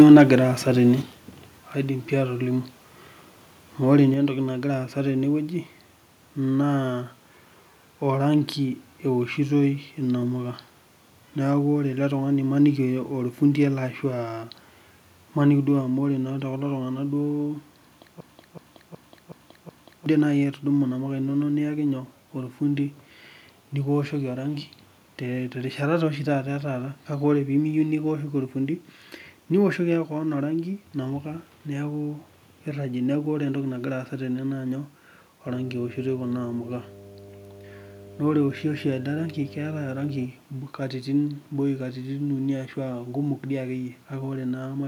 Kaidim pih atolimu Ore entoki nagira aasa tenewueji naa orangi ewoshitoi inamuka niaku ore ele tungani imaniki aa olfundi ele ashu imaniki amu ore tekulotungana naa indiim nai aawa inamuka inono niyaki olfundi nikiwoshoki orangi terishata e taata kake ore piimiyieu nikiwoshoki olfundi niwoshoki koon orangi inamuka niaku inamuka ewishitoi orangi Naa ore eoshi naa keetae orangi amu katitin uni ashu aa ngumok dii akeyie kake